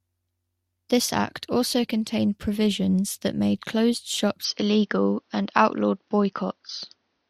This act also contained provisions that made closed shops illegal and outlawed boycotts.